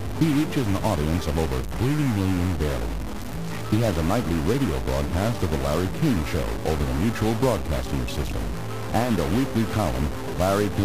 he reaches an audience of over 3 million daily. He has a nightly radio broadcast of The Larry King Show over the Mutual Broadcasting System and a weekly column, Larry